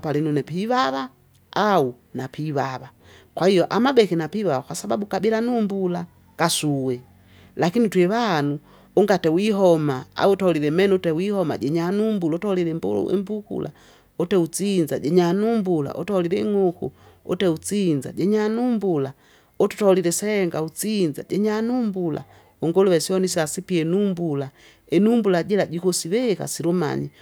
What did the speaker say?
apa lino une pivava au napivava. Kwahiyo amabeki napivava kwasababu kabila numbula, gasuwe, lakini twivanu ungate wihoma au utelile menu ute ute wihoma jinyanumbula utolile imburu imbukula, ute usinza jinyanumbula utolile ing'uku, ute usinza jinya numbula, utu utolile isenga usinza jinyanumbula. Unguruve syoni sya asipie numbula, inumbula jira jikusivika silumanye,